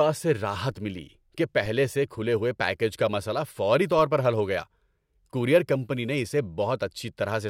بات سے راحت ملی کہ پہلے سے کھلے ہوئے پیکیج کا مسئلہ فوری طور پر حل ہو گیا۔ کورئیر کمپنی نے اسے بہت اچھی طرح سے